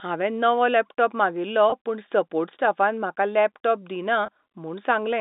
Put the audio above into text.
हांवें नवो लॅपटॉप मागिल्लो पूण सपोर्ट स्टाफान म्हाका लॅपटॉप दिना म्हूण सांगलें.